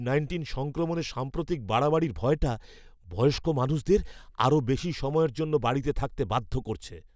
Nineteen সংক্রমণের সাম্প্রতিক বাড়াবাড়ির ভয়টা বয়স্ক মানুষদের আরও বেশি সময়ের জন্য বাড়িতে থাকতে বাধ্য করছে।